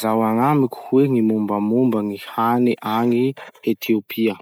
agnamiko hoe gny mombamomba gny hany agny Etiopia?